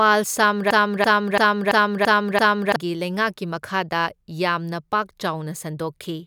ꯄꯥꯜ ꯁꯥꯝꯔꯥꯖ꯭ꯌ ꯂꯩꯉꯥꯛꯀꯤ ꯃꯈꯥꯗ ꯌꯥꯝꯅ ꯄꯥꯛ ꯆꯥꯎꯅ ꯁꯟꯗꯣꯛꯈꯤ꯫